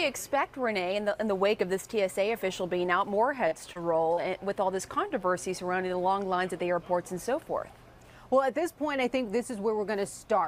expect, Rene, in the, in the wake of this TSA official being out, more heads to roll eh, with all this controversy surrounding the long lines at the airports and so forth? Well, at this point, I think this is where we're going to start.